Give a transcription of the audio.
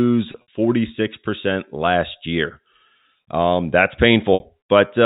lose 46% last year. Um, that's painful. But